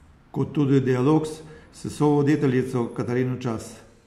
Kot tudi dialog s sovoditeljico Katarino Čas.